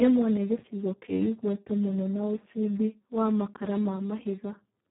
Ngemwa nĩ gĩcigo kĩ igweta mũno na ũcimbi wa makara ma mahiga